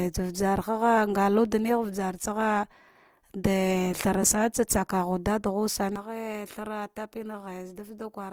usarha ghe, ngaludghe ujarsaghe de thara sanatsakughu dadaghu ghe thara tapenagh sadatda kware